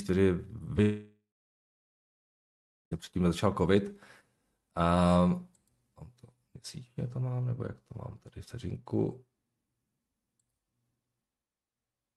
vysoko předtím, než začal covid vteřincích mě to mám, nebo jak to mám tady vteřinku?